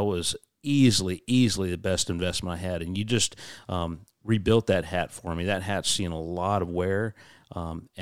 was easily, easily the best investment I had. And you just um, rebuilt that hat for me. That hat's seen a lot of wear, um,